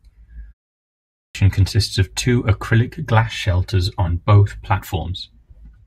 station consists of two acrylic glass shelters on both platforms.